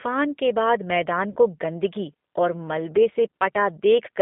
तूफान के बाद मैदान को गंदगी और मलबे से पटा देख